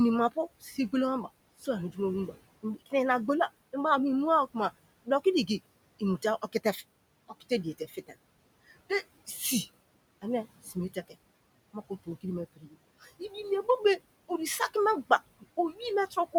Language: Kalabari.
ma-apu sii gbolomaba so anju me mu ba ina ogbola in be ba m in mua-o kuma doki digi in mute oki te die te fite be si anie sime te ke moku tom, kriri me priye ibi mie bobe ori saki memgba ori ibi me troko